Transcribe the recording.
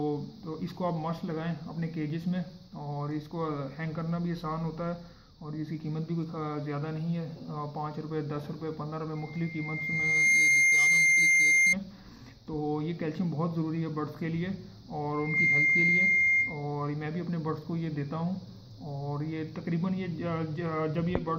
तो इसको आप मस्त लगाएं अपने केजेस में और इसको हैंग करना भी आसान होता है और इसकी कीमत भी कोई ज़्यादा नहीं है पाँच रुपये दस रुपये पंद्रह रुपये मुख्तलिफ़ कीमत में ये दस्तियाब है मुख्तलिफ़ शेप्स में तो ये कैल्शियम बहुत ज़रूरी है बर्ड्स के लिए और उनकी हेल्थ के लिए और मैं भी अपने बर्ड्स को ये देता हूँ और ये तकरीबन ये जब ये बर्ड्स